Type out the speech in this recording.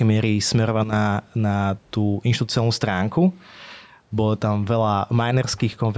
miery smerovaná na tú inštitúciálnu stránku. Bolo tam veľa minerských